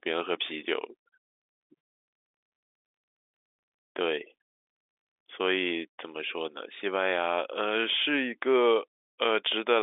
边喝啤酒了对，所以怎么说呢？西班牙呃是一个呃值得